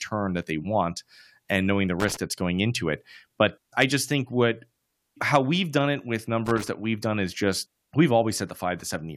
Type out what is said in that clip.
return that they want and knowing the risk that's going into it. But I just think what how we've done it with numbers that we've done is just we've always said the five to seven